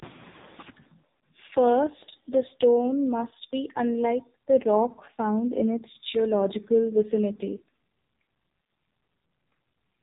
First, the stone must be unlike the rock found in its geological vicinity.